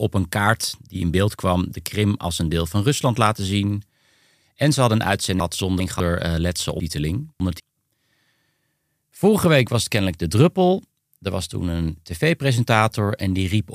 op een kaart die in beeld kwam de Krim als een deel van Rusland laten zien. En ze hadden een uitzending gehad zonder eh, letse ondertiteling. Vorige week was het kennelijk de druppel. Er was toen een tv-presentator en die riep